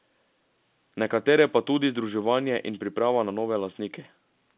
Nekatere pa tudi združevanje in priprava na nove lastnike.